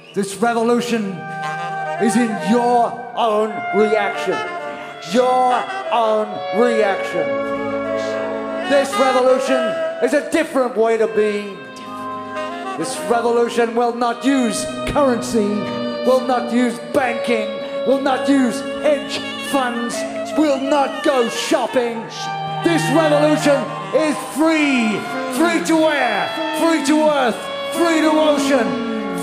This revolution is in your own reaction. Your own reaction. This revolution is a different way to be. This revolution will not use currency, will not use banking, will not use hedge funds, will not go shopping. This revolution is free, free to air, free to earth, free to ocean,